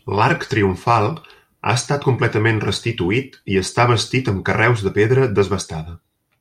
L'arc triomfal ha estat completament restituït i està bastit amb carreus de pedra desbastada.